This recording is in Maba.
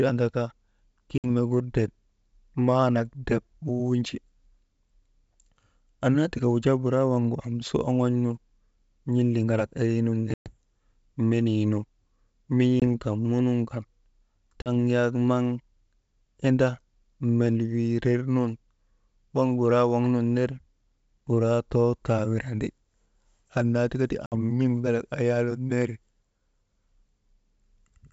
andaka kilmegu drep, maanak drep, wuunju, anna tika wujaa buraa waŋgu am su oŋon̰nu n̰illiŋalak erii nun ner menii nu min̰iŋ kan munuŋ kan taŋ yak inda melwiirernun waŋ buraa waŋ nun ner buraa too ta wirandi, annaa tika ti am n̰iŋalak ayaanun ner